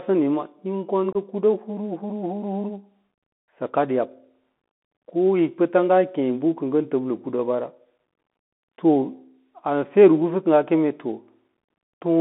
sani ma yin kong ngɚ kuɗa huuu huvu huuu huvu huuu huvu sɚ kad yab, k yi pɚta kêê bɚ kɚ ngɚ tɚblɚ kuda bara to, a fer’usu kɚ ngaa kem to